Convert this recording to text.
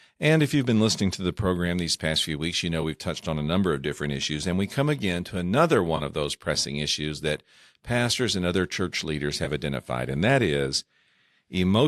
And if you've been listening to the program these past few weeks, you know we've touched on a number of different issues, and we come again to another one of those pressing issues that pastors and other church leaders have identified, and that is